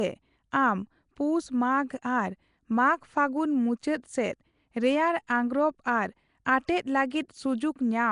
ᱟᱢ ᱯᱩᱥᱼᱢᱟᱜ ᱟᱨ ᱢᱟᱜᱼᱯᱷᱟᱜᱩᱱ ᱢᱩᱪᱟᱹᱫ ᱥᱮᱡ ᱨᱮᱭᱟᱲ ᱟᱸᱜᱨᱚᱯ ᱟᱨ ᱟᱴᱮᱫ ᱞᱟᱹᱜᱤᱫ ᱥᱩᱡᱩᱠ ᱧᱟᱢ